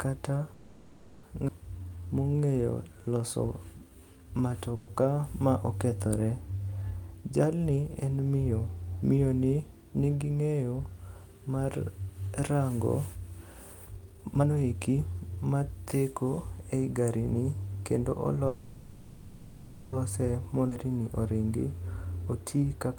kata mong'eyo loso matoka ma okethore. Jalni en miyo, miyoni nigi ng'eyo mar rango manoeki matheko e i garini kendo olose mondo garini oringi, oti kaka